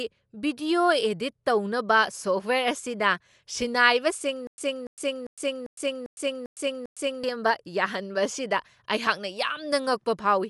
video edit ꯇꯧꯅꯕ software ꯑꯁꯤꯅ ꯁꯤꯟꯅꯥꯏꯕꯁꯤꯡꯅ ꯁꯦꯝꯕ ꯌꯥꯍꯟꯕ ꯑꯁꯤꯗ ꯑꯩꯍꯥꯛꯅ ꯌꯥꯝꯅ ꯉꯛꯄ ꯐꯥꯎꯋꯤ